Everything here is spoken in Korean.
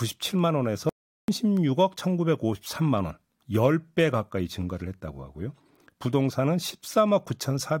원에서 36억 1,953만 원, 10배 가까이 증가를 했다고 하고요. 부동산은 13억 9,400만